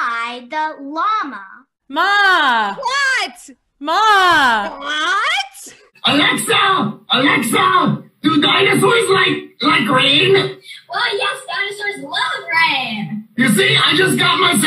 why the llama? Ma! Ma! What? Alexa! Alexa! Do dinosaurs like like rain? Well, yes, dinosaurs love rain. You see, I just got myself